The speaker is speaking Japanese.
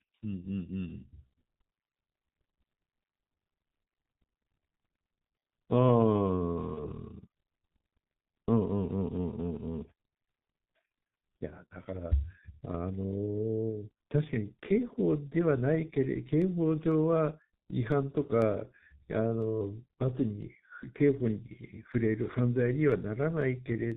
うん、うん、うん、うん、うん、うん、うん、うん。うんいや、だから、あのー確かに刑法ではないけれ、刑法上は違反とか、あの罰に、刑法に触れる犯罪にはならないけれ